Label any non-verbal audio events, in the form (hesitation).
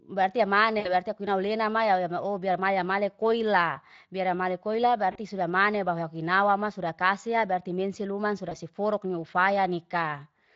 (hesitation) berarti amane, berarti akui aulena maya ew (hesitation) obe maya awe obe maya malek koila. Biar aumalek koila, berarti suda amane bahwa akuinayama suda kaseya, berarti mensen luman suda siforuk ni ufaya nika.